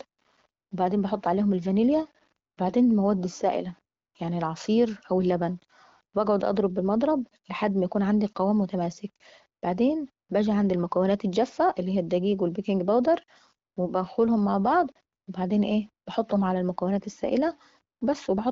وبعدين باحط عليهم الفانيليا وبعدين المواد السائ يعني العصير او اللبن ونقعد نضرب بالمضرب لحد ما يكون عندي القوام متماسك، وبعدين نيجي عند المكونات الجافة الدقيق والبيكنج بودر وينخلهم مع بعض ونحطهم على المكونات السائلة. بس ونحطهم